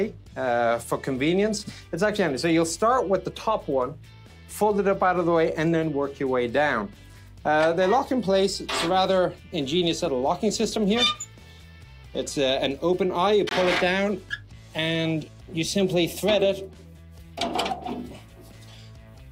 uh, for convenience. It's actually, so you'll start with the top one, fold it up out of the way, and then work your way down. Uh, they lock in place. It's a rather ingenious little locking system here. It's uh, an open eye, you pull it down, and you simply thread it